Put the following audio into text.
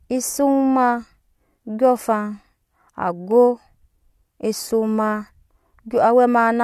ezuŋ ma oondyɔɔŋafan ago seuŋ ma awɛ ma na